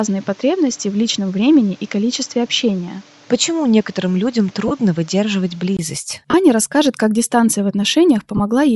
разные потребности в личном времени и количестве общения? Почему некоторым людям трудно выдерживать близость? Аня расскажет, как дистанция в отношениях помогла ей